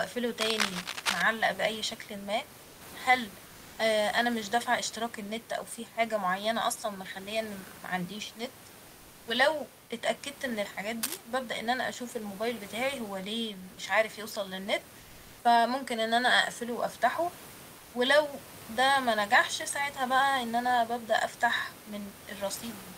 وأقفله تاني معلق بأي شكل ما ، هل أنا مش دافعة اشتراك النت أو في حاجة معينة اصلا مخلية إن معنديش نت ، ولو اتأكدت من الحاجات دي ببدأ ان أنا اشوف الموبايل بتاعي هو ليه مش عارف يوصل للنت ف ممكن إن أنا أقفله و افتحه ولو ده منجحش ساعتها بقى إن أنا ببدأ أفتح من الرصيد